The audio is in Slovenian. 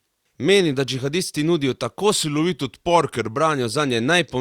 Meni, da džihadisti nudijo tako silovit odpor, ker branijo zanje